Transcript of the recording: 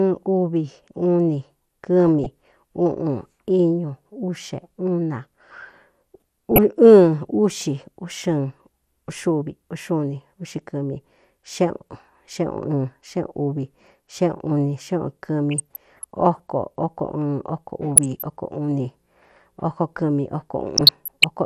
uvi uu ni kɨmi ꞌu ñu úꞌxea ɨn úꞌxi xɨxn uꞌxɨ kɨmí xxéun xé uvi xé uunni xé un kɨmi óko óko uɨn óko uvi oko uu ni okoo kɨmi okoꞌun oko